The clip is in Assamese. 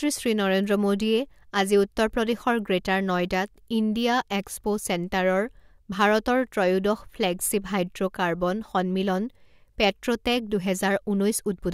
শ্ৰী নৰেন্দ্ৰ মোদীয়ে আজি উত্তৰ প্ৰদেশৰ গ্ৰেটাৰ নয়ডাত ইণ্ডিয়া এক্সপো চেন্টাৰৰ ভাৰতৰ ত্ৰয়োদশ ফ্লেগশ্বিপ হাইড্ৰো কাৰ্বন সন্মিলন পেট্ৰোটেক দুহেজাৰ ঊনৈছ